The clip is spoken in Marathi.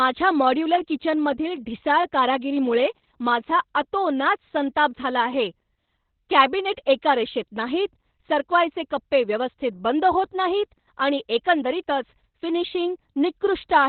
माझ्या मॉड्युलर किचनमधील ढिसाळ कारागिरीमुळे माझा अतोनात संताप झाला आहे. कॅबिनेट एका रेषेत नाहीत, सरकवायचे कप्पे व्यवस्थित बंद होत नाहीत आणि एकंदरीतच फिनिशिंग निकृष्ट